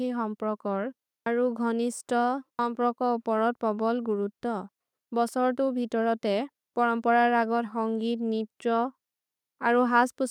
हम्प्रकोर्। अरु घनिस्त हम्प्रक उपरोर् प्रोबोल् गुरुर्तो। भसोर्तु वितोरते परम्पर रगोर् होन्गित् निप्छो। अरु हस्